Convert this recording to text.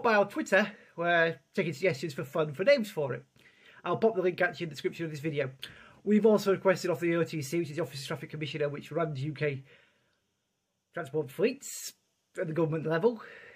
by our Twitter, we're taking suggestions for fun for names for it. I'll pop the link actually in the description of this video. We've also requested off the OTC, which is the Office of Traffic Commissioner, which runs UK transport fleets at the government level,